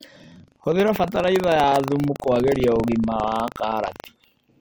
Hũthĩra bataraitha ya thumu kwagĩria ũgima wa karati.